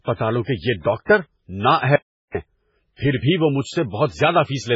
اسپتالوں کے یہ ڈاکٹر نااہل ہیں، پھر بھی وہ مجھ سے بہت زیادہ فیس